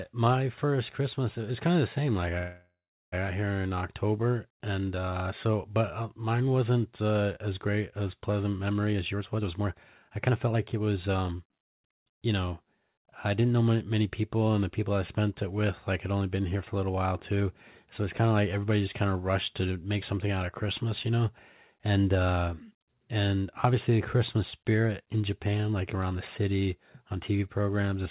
my first Christmas, it was kind of the same. Like I got here in October, and uh, so, but uh, mine wasn't uh, as great as pleasant memory as yours was. It was more. I kind of felt like it was, um, you know, I didn't know many people, and the people I spent it with, like, had only been here for a little while too. So it's kind of like everybody just kind of rushed to make something out of Christmas, you know. And uh, and obviously the Christmas spirit in Japan, like around the city on TV programs,